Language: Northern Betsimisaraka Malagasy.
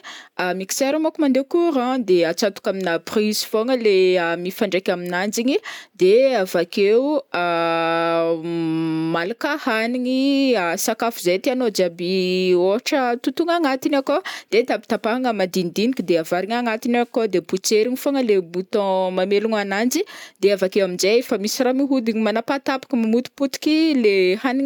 ai mixeur mônko mandeha courant de atsatoka aminà prise fogna le mifandraika aminanjy igny de avakeo malaka hanigny sakafo zay tianao jiaby ôhatra totoigna agnatiny akao de tapatapahagna madinidiniky de avarigna agnatiny akao de potserin fogna le bouton mamelogna ananjy de avakeo am'jay efa misy raha mihodiny manapatapaka mamotipotika i le hanigna